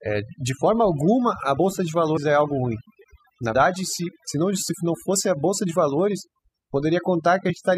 é, de forma alguma, a bolsa de valores é algo ruim. Na verdade, se, se, não, se não fosse a bolsa de valores, poderia contar que gente estaria